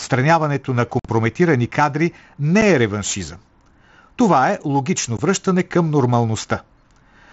отстраняването на компрометирани кадри, не е реваншизъм. Това е логично връщане към нормалността.